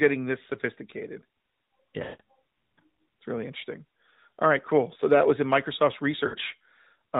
getting this sophisticated. Yeah, it's really interesting. All right, cool. So that was in Microsoft's research